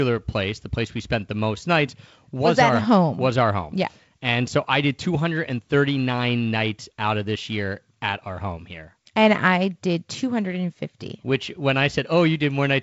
place, the place we spent the most nights, was, was our home. Was our home. Yeah. And so I did 239 nights out of this year at our home here. And I did 250. Which, when I said, "Oh, you did more nights